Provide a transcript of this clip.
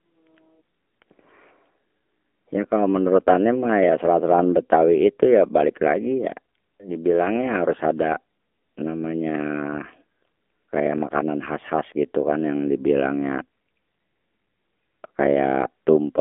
Ya kalau menurut ane mah ya serah serahan betawi itu ya balik lagi ya dibilangnya harus ada namanya kayak makanan khas khas gitu kan yang dibilangnya kayak tumpeng